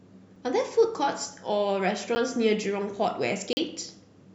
are there food courts or restaurants near Jurong Port West Gate